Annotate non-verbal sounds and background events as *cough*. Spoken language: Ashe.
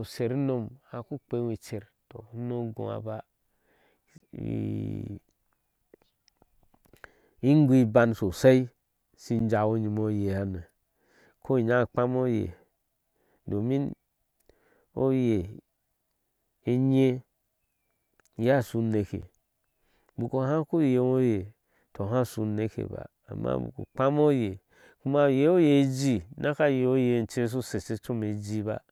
ser ino uhau kpeŋo icher oshuno guwa ba *hesitation* in gui ban sosai in jawi yim oyehame ko inya akpme oye domin oye enye iye ashu uneke unbaku uhaky uyeŋo oye toh uhasu uneke doa ama ubaku kpam oye kuma uye oye eju neka ye oye enche seche o nyome jíí ba.